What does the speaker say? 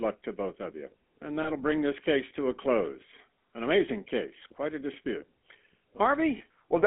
luck to both of you. And that'll bring this case to a close. An amazing case, quite a dispute. Harvey? Well,